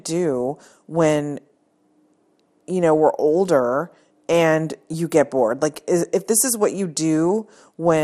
do when you know, we're older and you get bored? Like is, if this is what you do when